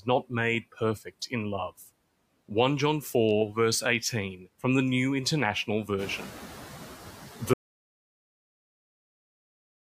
not made perfect in love. 1 John 4, verse 18, from the New International Version. The